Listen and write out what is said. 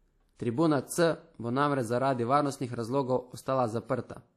Tribuna C bo namreč zaradi varnostnih razlogov ostala zaprta.